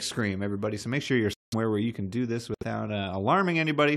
scream, everybody. So make sure you're somewhere where you can do this without uh, alarming anybody